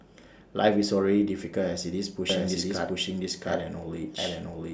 life is already difficult as IT is pushing this cart at an old age